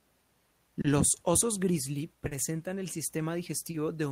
Los osos grizzly presentan el sistema digestivo de